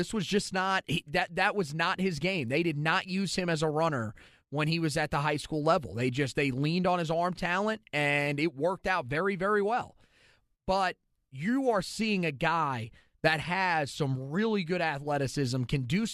this was just not that that was not his game. They did not use him as a runner when he was at the high school level. They just they leaned on his arm talent and it worked out very very well. But you are seeing a guy that has some really good athleticism, can do